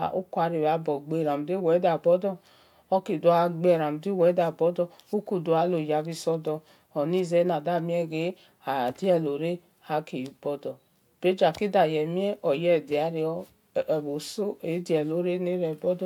wel da bordor oki dogha gbee rade wel da boi dor oku dol gha loya bhi so dor oni ze na da mie ghe adielo re aki bodor bhe gia kide kere ghe odiario ebho so e̠ dielore ebe gha bodor